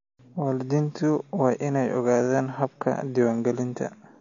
Waalidiintu waa inay ogaadaan habka diiwaangelinta.